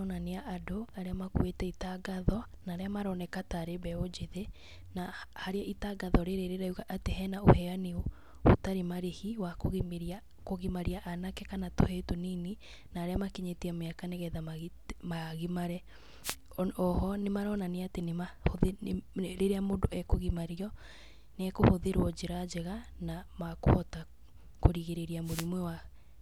ĩronania andũ arĩa makuĩte itangatho, na arĩa amroneka tarĩ mbeũ njĩthĩ, na harĩa itangatho rĩrĩ rĩrauga atĩ hena ũheani ũtarĩ marĩhi wa kũgimaria kũgimaria anake kana tũhĩĩ tũnini, na arĩa makinyĩtie mĩaka nĩgetha magimare, oho nĩ maronania atĩ nĩmahũthĩtie rĩrĩa mũndũ ekũgimario nĩ akũhũthĩrwo njĩra njega na makũhota kũrigĩrĩria mũrimũ